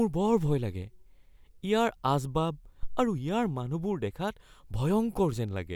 মোৰ বৰ ভয় লাগে। ইয়াৰ আচবাব আৰু ইয়াৰ মানুহবোৰ দেখাত ভয়ংকৰ যেন লাগে।